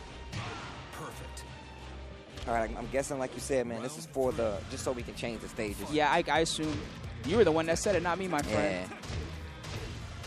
Perfect. All right, I'm guessing, like you said, man, this is for the just so we can change the stages. Yeah, I, I assume you were the one that said it, not me, my friend. Yeah.